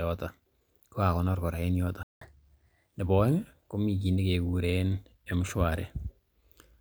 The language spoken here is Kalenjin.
yoton ko kaakonor kora en yoton. Nebo oeng ko mi kiit ne kekuren M-Shwari,